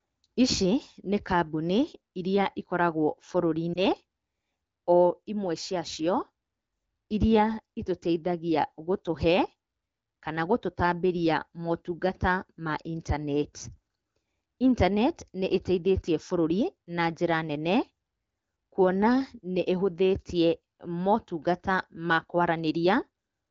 Ici nĩ kambuni iria ikoragwo bũrũri-inĩ, o imwe ciacio, iria itũteithagia gũtũhe, kana gũtũtambĩria motungata ma internet. Interntet nĩ ĩteithĩtie bũrũri, na njĩra nene, kuona nĩ ĩhũthĩtie motungata ma kwaranĩria,